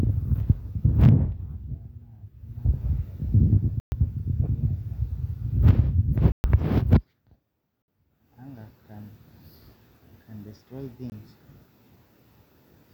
naa Kenya mposho tesitoo nidim